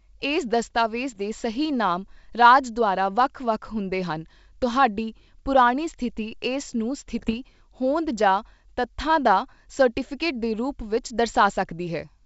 ਇਸ ਦਸਤਾਵੇਜ਼ ਦੇ ਸਹੀ ਨਾਮ ਰਾਜ ਦੁਆਰਾ ਵੱਖ ਵੱਖ ਹੁੰਦੇ ਹਨ ਤੁਹਾਡੀ ਪੁਰਾਣੀ ਸਥਿਤੀ ਇਸ ਨੂੰ ਸਥਿਤੀ, ਹੋਂਦ ਜਾਂ ਤੱਥਾਂ ਦਾ ਸਰਟੀਫਿਕੇਟ ਦੇ ਰੂਪ ਵਿੱਚ ਦਰਸਾ ਸਕਦੀ ਹੈ।